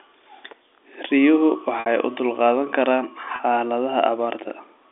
Riyuhu waxay u dulqaadan karaan xaaladaha abaarta.